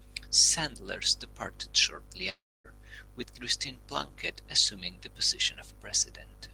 Sanders departed shortly with Christine Plunkett assuming the position of president.